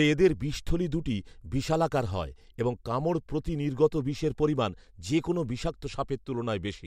এদের বিষথলি দুটি বিশালাকার হয় এবং কামড় প্রতি নির্গত বিষের পরিমাণ, যে কোনো বিষাক্ত সাপের তুলনায় বেশি